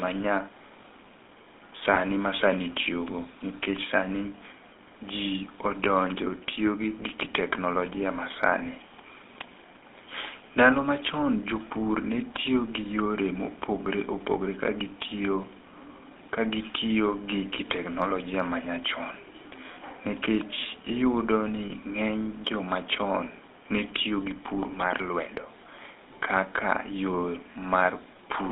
manyasani masani itiyogo. Nikech sani ji odonjo, tiyogi kiteknolojia masani. Ndalo machon, jopur netiyogi yore mopogore opogore kagitiyo, kagitiyo gi kiteknolojia manyachon. Nikech iyudo ni ngény jomachon, ne tiyo gi pur mar lwedo, kara yo mar puro